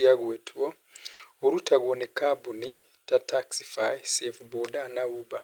cia gũĩtwo. ũrutagwo nĩ kambuni ta Taxify, Safeboda, na Uber.